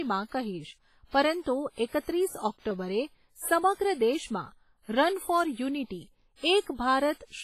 કહીશ, પરંતુ એકત્રીસ ઑક્ટોબરે સમગ્ર દેશમાં run for unity, Ek Bharat